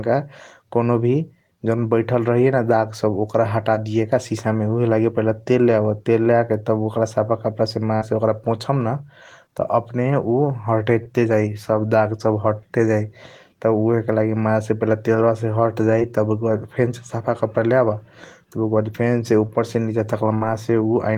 कॉनो वी जॉन बैठाल रहैया ना दाग सब ओकर हटादेय सीसा मे ऊहएलगी पहिला तेल लेवबा तेल लेयके साफ कपड़ा से । मज्जा से ओकर पोसम ना त अपने उ हटे सब दाग सब हटे जाई तब उहए के लागि मज़ा से पहिला तेल से हट जी त फेन से सफ कपड़ा लेके आब तब उके बाद उपपर से नीच टाकला । मज़ा से आयन